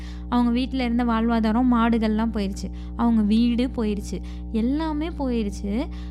அவங்க வீட்டில் இருந்த வாழ்வாதாரம் மாடுகள்லாம் போயிடுச்சு அவங்க வீடு போயிடுச்சு எல்லாமே போயிடுச்சு